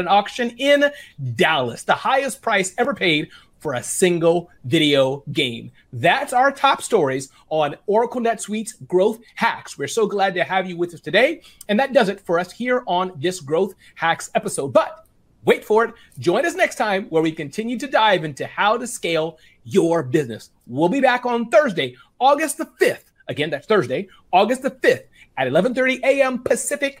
an auction in Dallas, the highest price ever paid for a single video game. That's our top stories on Oracle NetSuite's growth hacks. We're so glad to have you with us today. And that does it for us here on this growth hacks episode. But wait for it. Join us next time where we continue to dive into how to scale your business. We'll be back on Thursday, August the 5th. Again, that's Thursday, August the 5th at 11:30 a.m. Pacific